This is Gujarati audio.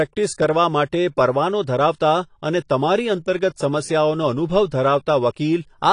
પ્રેક્ટિસ કરવા માટે પરવાનો ધરાવતા અને તમારી અંતર્ગત સમસ્યાઓનો અનુભવ ધરાવતા વકીલ